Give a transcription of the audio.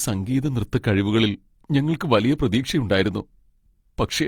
സംഗീത നൃത്ത കഴിവുകളിൽ ഞങ്ങൾക്ക് വലിയ പ്രതീക്ഷയുണ്ടായിരുന്നു. പക്ഷേ!